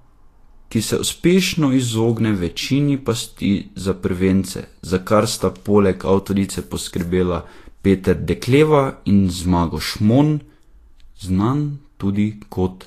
ki se uspešno izogne večini pasti za prvence, za kar sta poleg avtorice poskrbela Peter Dekleva in Zmago Šmon, znan tudi kot